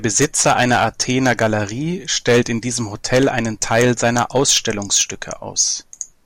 Besitzer einer Athener Galerie stellt in diesem Hotel einen Teil seiner Ausstellungsstücke aus.